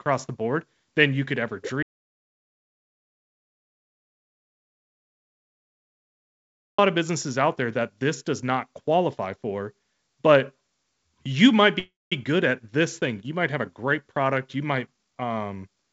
across the board than you could ever dream lot of businesses out there that this does not qualify for, but you might be good at this thing. You might have a great product. You might, um,